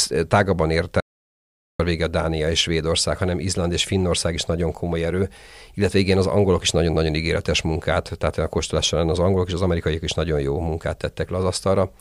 azért tágabban értelmezve, Norvégia, Dánia és Svédország, hanem Izland és Finnország is nagyon komoly erő, illetve igen, az angolok is nagyon-nagyon ígéretes munkát, tehát a kóstolás során az angolok és az amerikaiak is nagyon jó munkát tettek le az asztalra,